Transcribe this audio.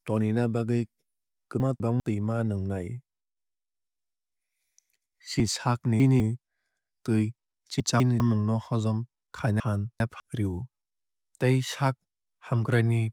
tonina bagwui kwbang twui ma nwngnai. Chini saakni twui chini chamung no hozom khaina phaan rio tei saak hamkrai ni